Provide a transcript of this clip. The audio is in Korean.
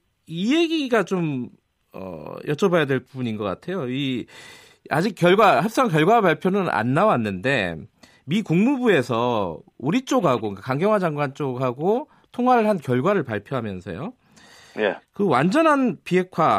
이 얘기가 좀 어, 여쭤봐야 될 부분인 것 같아요. 이 아직 결과 합성 결과 발표는 안 나왔는데 미 국무부에서 우리 쪽하고 그러니까 강경화 장관 쪽하고 통화를 한 결과를 발표하면서요. 예. 그 완전한 비핵화